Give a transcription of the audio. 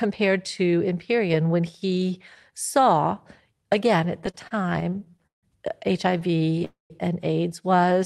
compared to Empyrean when he saw, again at the time, HIV and AIDS was